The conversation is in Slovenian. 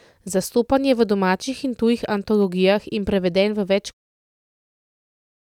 Zastopan je v domačih in tujih antologijah in preveden v več kot deset jezikov.